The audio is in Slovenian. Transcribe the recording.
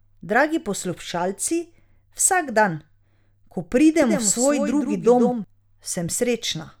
Dragi poslušalci, vsak dan, ko pridem v svoj drugi dom, sem srečna.